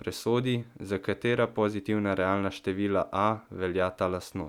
Presodi, za katera pozitivna realna števila a velja ta lastnost.